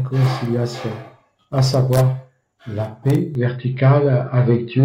réconciliation, à savoir la paix verticale avec Dieu